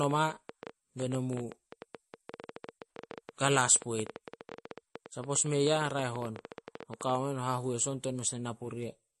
oma be no mu galas poit. Sapos mei ah, raeh on, no ka on, no hahois on tuan mes na puria